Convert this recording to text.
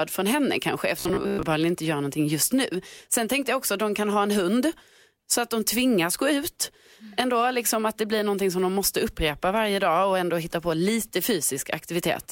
från henne kanske eftersom de uppenbarligen inte gör någonting just nu. Sen tänkte jag också att de kan ha en hund så att de tvingas gå ut. Ändå liksom att det blir någonting som de måste upprepa varje dag och ändå hitta på lite fysisk aktivitet.